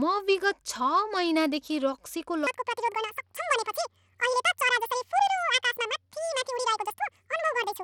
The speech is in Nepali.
म विगत छ महिनादेखि रक्सीको लतको प्रतिरोध गर्न सक्षम बनेपछि अहिले त चरा जसरी फुर्रर आकाशमा माथि माथि उडिरहेको जस्तो अनुभव गर्दैछु।